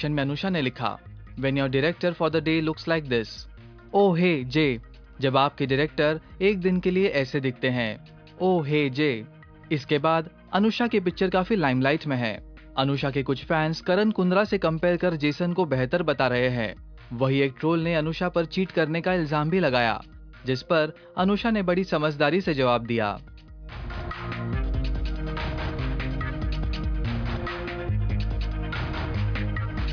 में अनुषा ने लिखा when your director for the day looks like this ओ हे जे जब आपके डायरेक्टर एक दिन के लिए ऐसे दिखते हैं ओ हे जे इसके बाद अनुषा की पिक्चर काफी लाइमलाइट में है अनुषा के कुछ फैंस करण कुंद्रा से कंपेयर कर जेसन को बेहतर बता रहे हैं वही एक ट्रोल ने अनुषा पर चीट करने का इल्जाम भी लगाया जिस पर अनुषा ने बड़ी समझदारी से जवाब दिया